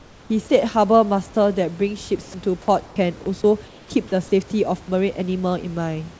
he said harbour master that bring ships into port can also keep the safety of marine animal in mind